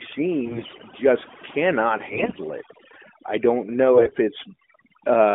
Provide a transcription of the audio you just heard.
machines just cannot handle it. I don't know if it's